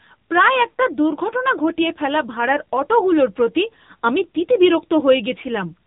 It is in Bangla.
প্রায় একটা দুর্ঘটনা ঘটিয়ে ফেলা ভাড়ার অটোগুলোর প্রতি আমি তিতবিরক্ত হয়ে গেছিলাম।